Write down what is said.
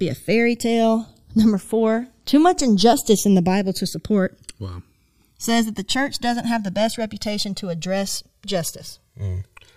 be a fairy tale. Number four, too much injustice in the Bible to support. Wow. Says that the church doesn't have the best reputation to address justice. Mm.